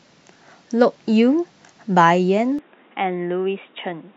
Loke Yew Bai Yan and Louis Chen